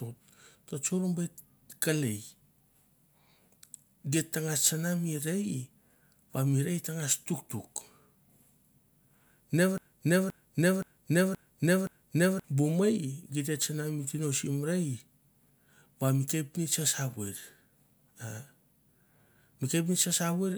ta tsor bet kelei. Geit tangas mi rei va mi rei tangas tuktuk. Nevere bu mei gi te tsana mi tino sim rei va mi kepnets sasa veir. Mi kepnets sasaveir